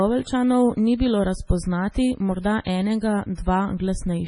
Trboveljčanov ni bilo razpoznati, morda enega, dva glasnejša.